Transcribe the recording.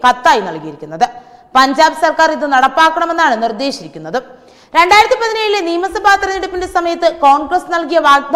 കത്തായി നൽകിയിരിക്കുന്നത് പഞ്ചാബ് സർക്കാർ ഇത് നടപ്പാക്കണമെന്നാണ് നിർദ്ദേശിക്കുന്നത് രണ്ടായിരത്തി പതിനേഴിലെ നിയമസഭാ തെരഞ്ഞെടുപ്പിന്റെ സമയത്ത് കോൺഗ്രസ് നൽകിയ